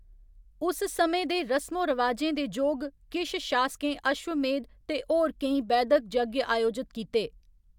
उस समें दे रसमो रवाजें दे जोग किश शासकें अश्वमेध ते होर केई वैदक यज्ञ आयोजित कीते।